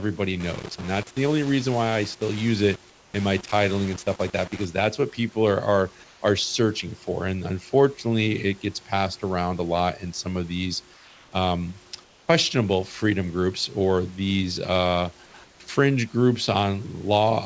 everybody knows. And that's the only reason why I still use it in my titling and stuff like that, because that's what people are are are searching for. And unfortunately, it gets passed around a lot in some of these um, questionable freedom groups or these uh, fringe groups on law